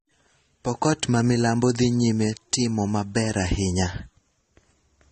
Pokot ma milambo dhi nyime timo maber ahinya